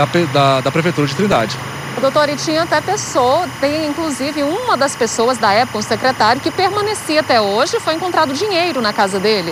da, da, da Prefeitura de Trindade. Doutor, e tinha até pessoa, tem inclusive uma das pessoas da época, um secretário, que permanecia até hoje, foi encontrado dinheiro na casa dele.